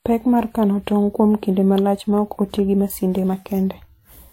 Pek mar kano tong' kuom kinde malach maok oti gi masinde makende.